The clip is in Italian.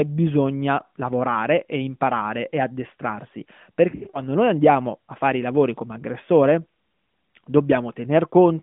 bisogna lavorare e imparare e addestrarsi, perché quando noi andiamo a fare i lavori come aggressore dobbiamo tener conto